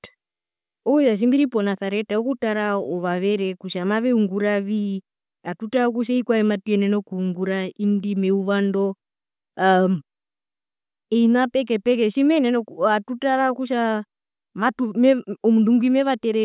okutja tjimbiri ponasareta okutara ovavere kutja maveungura vii atutaa kutja ovikwae mbimatuyenene okungura indi meuva ndo aa ovina peke peke tjimene oku atutara kutja matu me omundu ngwi mevaterevii